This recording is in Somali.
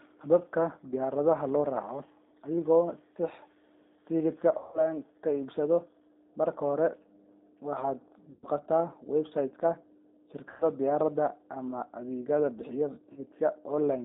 habka diyaaradaha loo raaco adigoo tigidhka online ka soo iibsaday. Marka hore, waxaad booqataa website-ka shirkadda diyaaradaha ama adeeg bixiyaha tigidhka online